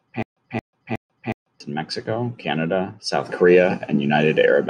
in Mexico, Canada, South Korea, and United Arab